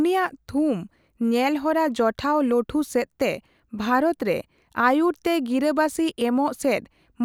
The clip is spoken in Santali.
ᱩᱱᱤᱭᱟᱜ ᱛᱷᱩᱢ ᱧᱮᱞᱦᱚᱨᱟ ᱡᱚᱴᱷᱟᱣᱼᱞᱚᱴᱷᱩ ᱥᱮᱫ ᱛᱮ ᱵᱷᱟᱨᱚᱛ ᱫᱚ ᱟᱭᱩᱨ ᱛᱮ ᱜᱤᱨᱟᱹᱵᱟᱥᱤ ᱮᱢᱚᱜ ᱥᱮᱫ